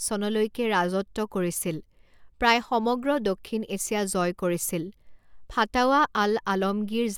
চনলৈকে ৰাজত্ব কৰিছিল প্ৰায় সমগ্ৰ দক্ষিণ এছিয়া জয় কৰিছিল ফাটাৱা আল আলমগীৰ